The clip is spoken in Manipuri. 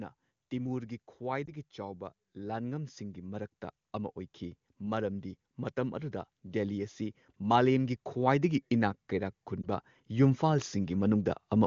ꯇꯤꯃꯨꯔꯒꯤ ꯈ꯭ꯋꯥꯏꯗꯒꯤ ꯆꯥꯎꯕ ꯂꯥꯟꯉꯝꯁꯤꯡꯒꯤ ꯃꯔꯛꯇ ꯑꯃ ꯑꯣꯏꯈꯤ, ꯃꯔꯝꯗꯤ ꯃꯇꯝ ꯑꯗꯨꯗ, ꯗꯦꯜꯂꯤ ꯑꯁꯤ ꯃꯥꯂꯦꯝꯒꯤ ꯈ꯭ꯋꯥꯏꯗꯒꯤ ꯏꯅꯥꯛ ꯀꯩꯔꯥꯛ ꯈꯨꯟ ꯌꯨꯝꯐꯥꯜꯁꯤꯡꯒꯤ ꯃꯅꯨꯡꯗ ꯑꯃ